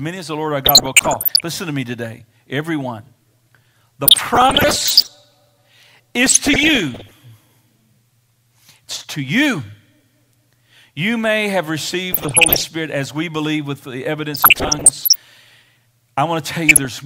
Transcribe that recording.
many as the Lord our God will call. Listen to me today, everyone. The promise is to you. It's to you. You may have received the Holy Spirit as we believe with the evidence of tongues. I want to tell you there's